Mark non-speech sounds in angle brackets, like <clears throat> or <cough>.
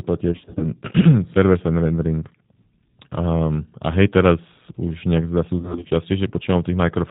pripletie ešte ten <clears throat> server-side rendering, Um, a hej, teraz už nejak zase zrazu častejšie počúvam tých